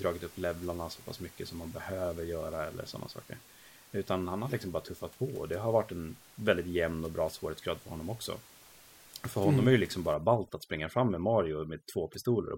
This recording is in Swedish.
dragit upp levlarna så pass mycket som man behöver göra eller sådana saker. Utan han har liksom bara tuffat på och det har varit en väldigt jämn och bra svårighetsgrad för honom också. För honom mm. är ju liksom bara balt att springa fram med Mario med två pistoler och